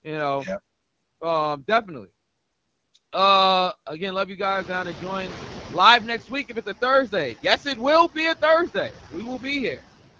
You know, yeah. um, definitely. Uh, again, love you guys down to join live next week if it's a Thursday. Yes, it will be a Thursday. We will be here. Yeah.